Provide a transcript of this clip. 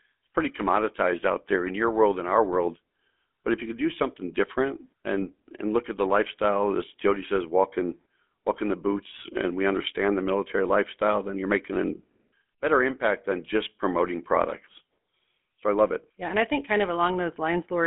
pretty commoditized out there in your world and our world. But if you could do something different and and look at the lifestyle, as Jodi says, walking walking the boots, and we understand the military lifestyle, then you're making a better impact than just promoting products. So I love it. Yeah, and I think kind of along those lines,